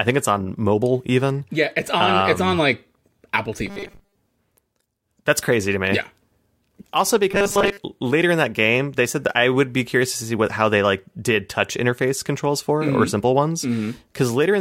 think it's on mobile even. Yeah, it's on. Um, it's on like Apple TV. That's crazy to me. Yeah. Also, because like later in that game, they said that I would be curious to see what how they like did touch interface controls for mm-hmm. or simple ones. Because mm-hmm. later in